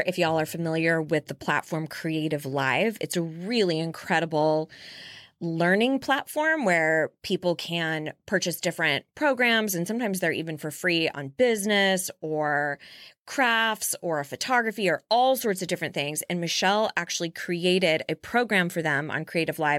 if y'all are familiar with the platform Creative Live. It's a really incredible learning platform where people can purchase different programs and sometimes they're even for free on business or crafts or photography or all sorts of different things. And Michelle actually created a program for them on Creative Live